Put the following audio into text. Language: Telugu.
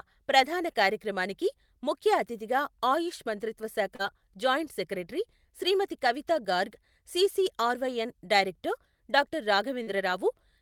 ప్రధాన కార్యక్రమానికి ముఖ్య అతిథిగా ఆయుష్ మంత్రిత్వ శాఖ జాయింట్ సెక్రటరీ శ్రీమతి కవితా Garg, CCRYN director doctor Raghavendra Rao,